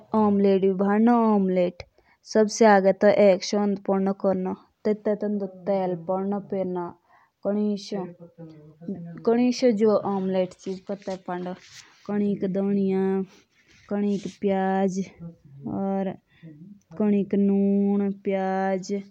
ऑमलेट भी भानो तो सबसे उम्र तो एक शोंड लो तो टेंडो टेल पेरनो कोनिकशो या टेंडो कोनिक जिरो धोनीया टेटके बैड बटी फतो या टेंडो पर देओ। या टेटके बैड कोनिक ओकनो